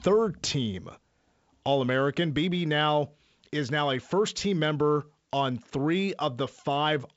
third team All American. Beebe now is now a first team member on three of the five